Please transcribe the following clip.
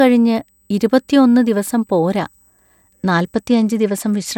കഴിഞ്ഞ് ഇരുപത്തിഒന്ന് ദിവസം പോരാ , നാല്‍പത്തിഅഞ്ച് ദിവസം